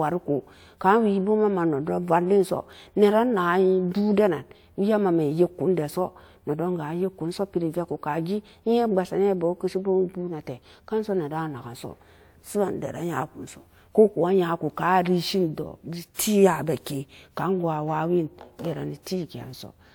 warila kan we bo a no ma nedon valle so, neran na boaden na we a non make yau ko da so ne do ga a yau ko so peri a ve'a kun ka ge e ye basenen bo keu seu bo e non guanete ga'n so ne da naken so su'uandaran nya kuso ko kuwa nya ku kan ma lesen tie yabe ke kan go'an ma mawen veren e tie ke ranso